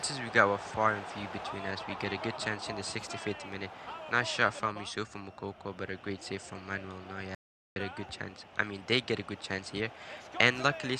we got were far and few between us. We get a good chance in the 65th minute. Nice shot from from Moukoko, but a great save from Manuel Neuer. a good chance. I mean, they get a good chance here. And luckily,